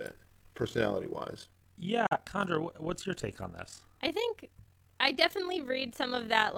bit, personality wise. Yeah, Chandra, what's your take on this? I think I definitely read some of that